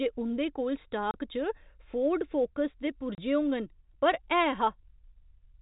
जे उं'दे कोल स्टाक च फोर्ड फोकस दे पुर्जे होङन, पर है हा।